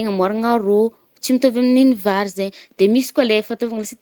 amboàragna rô. Tsy mitôvy amy nen’ny vary zay. De misy koà le fatoàvagna assiette